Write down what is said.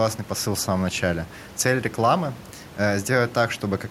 классный посыл в самом начале. Цель рекламы э, сделать так, чтобы